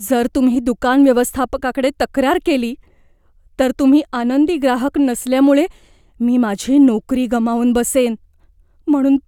जर तुम्ही दुकान व्यवस्थापकाकडे तक्रार केली, तर तुम्ही आनंदी ग्राहक नसल्यामुळे मी माझी नोकरी गमावून बसेन, म्हणून